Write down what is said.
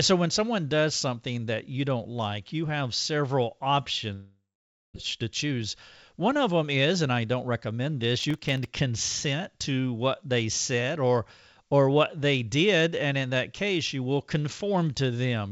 so when someone does something that you don't like, you have several options which to choose. One of them is, and I don't recommend this, you can consent to what they said or or what they did, and in that case, you will conform to them.